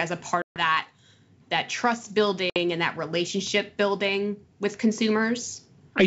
as a part that that trust building and that relationship building with consumers? I